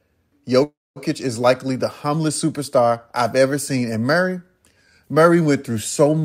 Jokic is likely the humblest superstar I've ever seen, and Murray, Murray went through so